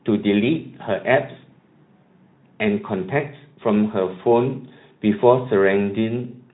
to delete her apps and contacts from her phone before surrendering